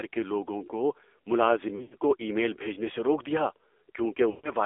کے لوگوں کو ملازمین کو ای میل بھیجنے سے روک دیا کیونکہ انہیں